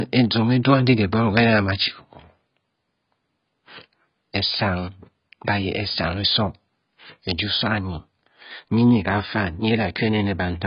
ki zong edu andi dibonghe wa ereng a mu a chi koko esanv bayeo, esang eso ejuu so anyi nyi nyi ga fa myi e da kgu ene nr ban tim